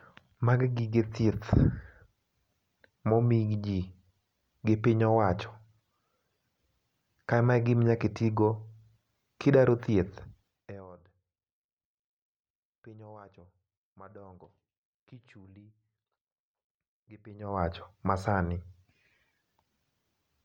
Magi gige thieth ma omii jii gi piny owacho ka mae e gima nyaka itigo kidwaro thieth e od piny owacho madongo kichuli gi piny owacho masani